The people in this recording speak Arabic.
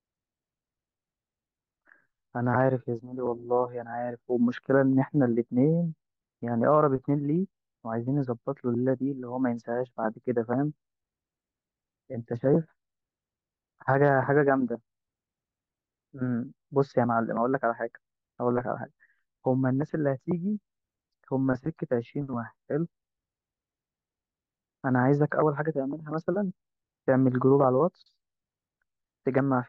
انا عارف يا زميلي والله انا عارف والمشكله ان احنا الاتنين يعني اقرب اتنين ليه وعايزين نظبط له الليله دي اللي هو ما ينساهاش بعد كده فاهم انت شايف حاجه حاجه جامده امم بص يا معلم اقول لك على حاجه اقول لك على حاجه هما الناس اللي هتيجي هما سكه 20 واحد حلو انا عايزك اول حاجه تعملها مثلا تعمل جروب على الواتس تجمع فيه